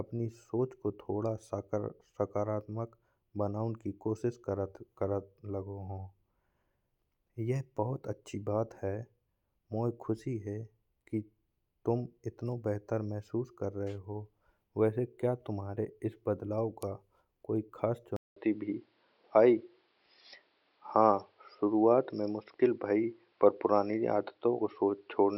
अपनी सोच को थोड़ा सकारात्मक बनाऊन की कोशिश करन लागो हो। यह बहुत अच्छी बात है और खुशी है कि तुम इतनो बेहतर महसूस कर रहे हो। वैसे क्या तुम्हारे इस बदलाव का कोई खास चुनौती भी आई हाँ। शुरुआत में मुश्किल भये और पुरानी आदतो को छोड़ने